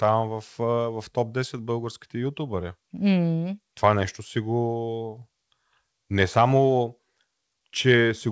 ставам в, в топ 10 българските ютубъри. Mm. Това нещо си го... Не само, че си